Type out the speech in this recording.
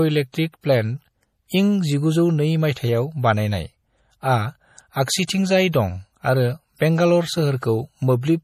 hydroelectric plant (इं 1902 माइथायाव बानायनाय) आ आगसिथिंजाय दं आरो बेंगालर सोहोरखौ मोब्लिब